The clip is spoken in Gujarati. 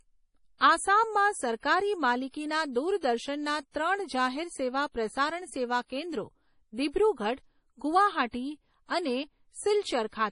આસામમાં સરકારી માલિકીના દૂરદર્શનના ત્રણ જાહેર સેવા પ્રસારણ સેવા કેન્દ્રો દીબ્રૂગઢ, ગુવાહાટી અને સિલ્ચર ખાતે